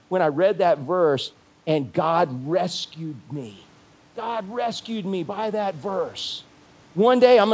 when I read that verse and God rescued me. God rescued me by that verse. One day, I'm